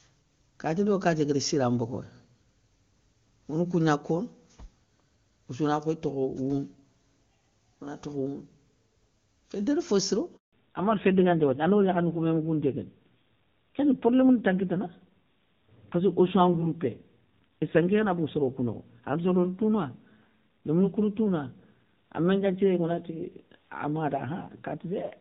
kati do kati guér sira mbogoya, ona kougna kono, ossouna khoy tokho wounou, ona tokho wouno. Fédé ni fo siro, ama wori fédé gantéy wathia, ana wori yakhanou kou mé mougounté guéni, kénŋ problém nta kitana, passkeu ossouwa ngroupéné, esskanké ngana bogou soro kou nokho anŋatou sorone touna, lémounou kouna touna, an méndia nthiré yogo nati ama da khan kati dé